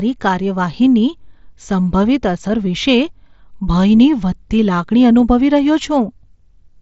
કાર્યવાહીની સંભવિત અસર વિશે ભયની વધતી લાગણી અનુભવી રહ્યો છું.